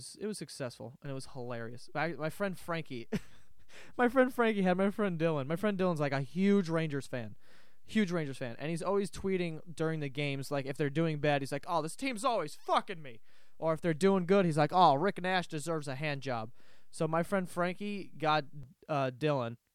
was it was successful and it was hilarious. my friend Frankie, my friend Frankie had my friend Dylan. My friend Dylan's like a huge Rangers fan, huge Rangers fan, and he's always tweeting during the games like if they're doing bad, he's like, "Oh, this team's always fucking me," or if they're doing good, he's like, "Oh, Rick Nash deserves a hand job." So my friend Frankie got uh, Dylan,